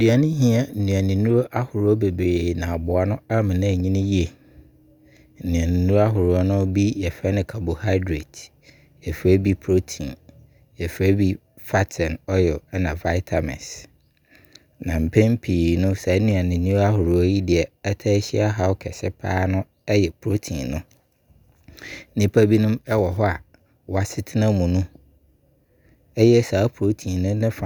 no hia nnuanennuro ahoroɔ bebree na aboa ama ayini yie. Nnuanennuro ahoroɔ bi yɛfrɛ no carbohydrate Yɛfrɛ bi protein Yɛfrɛ bi fats and oil [ne vitamins Mpɛn pii no saa nnuanennuro ahoroɔ yi, mpɛn pii no saa nnuanennuro ahoroɔ yi deɛ ɔtaa hyia haw kɛseɛ paa no, ɛyɛ protein no. Nipa binom ɛwɔ hɔ a w'asetena mu no, ɛyɛ saa protein no ne fa